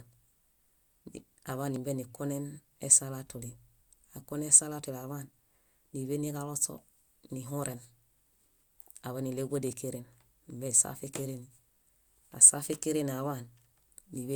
aḃanimbenikunen esalatuli, akune esalatuli aḃaan níḃeniġaloŝo nihuren, aḃaan níɭeġu bódekeren. Nímbe saf ékereni, asaf ékereni aḃaan níḃe